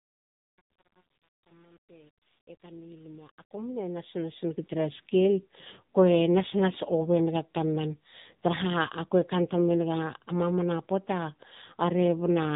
hala tunsne men a saha kannan te ekani lma. akumne nas- nas nigi tra skel. kue nas- nas ove niga kannan traha kue kantua meninga a mamana pota rebna